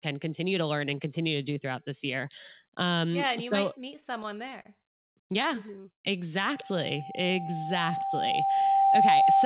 can continue to learn and continue to do throughout this year. Um, yeah, and you so, might meet someone there. Yeah, mm-hmm. exactly. Exactly. Okay, so uh,